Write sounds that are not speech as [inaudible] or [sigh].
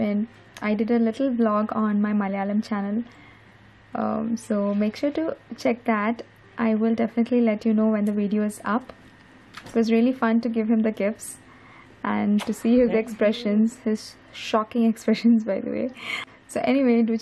I did a little vlog on my Malayalam channel um, so make sure to check that I will definitely let you know when the video is up it was really fun to give him the gifts and to see his expressions his shocking [laughs] expressions by the way so anyway do